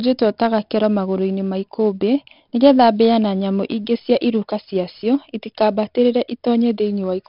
ta gakero magũrũ -inĩ ma ikũmbĩ nĩgetha mbĩya na nyamũ ingĩ cia iruka ciacio itikambatĩrĩre itonye thĩinĩ wa